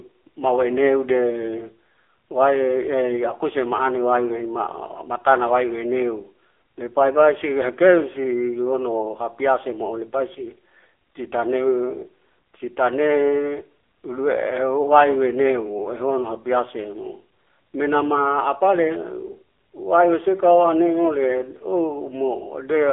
maweneu de wae e ya'akuse ma'ane wae weum ma o matana wae weu neu lepai baisi hakeusi yono hapiase mo'olo pae si titaneu sitane udue'e huwae weneu wehono hapiase hu menama apale uwae wesekawane mo le ou umo deahap